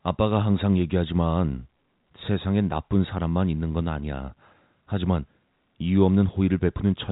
아빠가 항상 얘기하지만 세상엔 나쁜 사람만 있는 건 아니야. 하지만 이유 없는 호의를 베푸는 천사